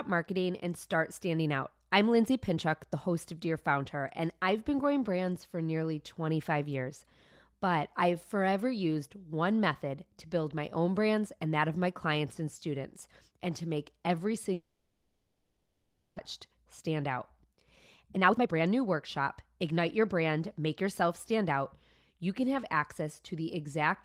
marketing and start standing out. I'm Lindsay Pinchuk, the host of Dear FoundHer, and I've been growing brands for nearly 25 years. But I've forever used one method to build my own brands and that of my clients and students, and to make every single touched stand out. And now, with my brand new workshop, Ignite Your Brand, Make Yourself Stand Out, you can have access to the exact